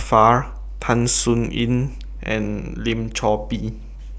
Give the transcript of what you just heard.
Jaafar Tan Sin Aun and Lim Chor Pee